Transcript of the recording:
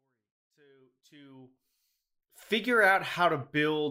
story to to figure out how to build